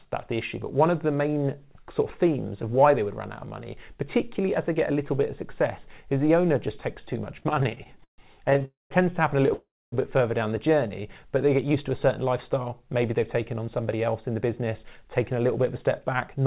that's the issue. But one of the main sort of themes of why they would run out of money, particularly as they get a little bit of success, is the owner just takes too much money. And it tends to happen a little bit further down the journey, but they get used to a certain lifestyle. Maybe they've taken on somebody else in the business, taken a little bit of a step back,